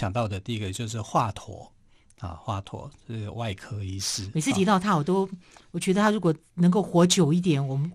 想到的第一个就是华佗啊，华佗是外科医师。每次提到他，我都我觉得他如果能够活久一点，我们